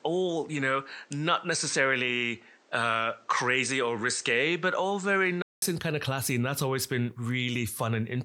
all, you know, not necessarily, uh, crazy or risque, but all very nice and kind of classy. And that's always been really fun and